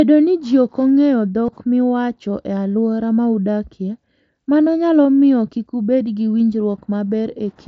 Bedo ni ji ok ong'eyo dhok miwacho e alwora ma udakie, mano nyalo miyo kik ubed gi winjruok maber e